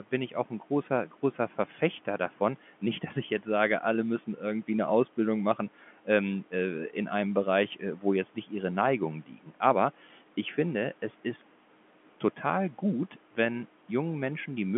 bin ich auch ein großer, großer Verfechter davon. Nicht, dass ich jetzt sage, alle müssen irgendwie eine Ausbildung machen ähm, äh, in einem Bereich, äh, wo jetzt nicht ihre Neigungen liegen. Aber ich finde, es ist total gut, wenn jungen Menschen die